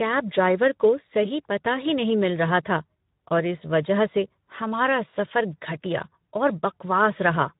Cab driver को सही पता ही नहीं मिल रहा था और इस वजह से हमारा सफर घटिया और बकवास रहा।